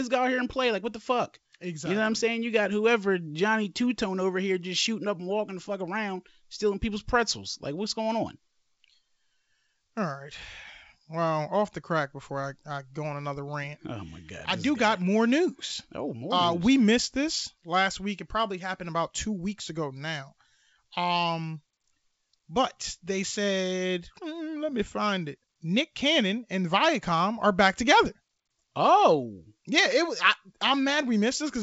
go out here and play like what the fuck. Exactly. You know what I'm saying? You got whoever Johnny Two Tone over here just shooting up and walking the fuck around, stealing people's pretzels. Like, what's going on? All right. Well, off the crack before I, I go on another rant. Oh my god! I do guy. got more news. Oh, more. Uh, We missed this last week. It probably happened about two weeks ago now. Um, but they said, mm, let me find it. Nick Cannon and Viacom are back together. Oh, yeah, it was. I, am mad we missed this because